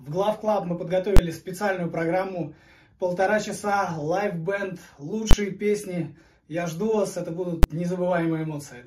в ГлавКлаб. Мы подготовили специальную программу полтора часа, лайв-бенд, лучшие песни. Я жду вас, это будут незабываемые эмоции.